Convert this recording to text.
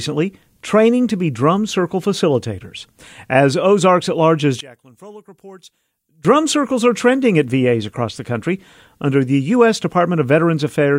recently training to be drum circle facilitators. As Ozarks at Large's Jacqueline Froelich reports, drum circles are trending at VAs across the country under the U.S. Department of Veterans Affairs